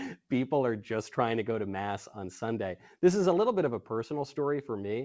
people are just trying to go to Mass on Sunday. This is a little bit of a personal story for me